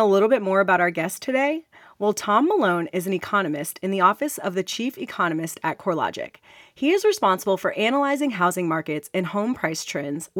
a little bit more about our guest today? Well, Thom Malone is an economist in the office of the chief economist at CoreLogic. He is responsible for analyzing housing markets and home price trends